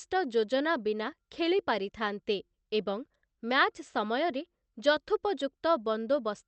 ଯୋଜନା ବିନା ଖେଳି ପାରିଥାନ୍ତେ ଏବଂ ମ୍ୟାଚ୍ ସମୟରେ ଯଥୋପଯୁକ୍ତ ବନ୍ଦୋବସ୍ତ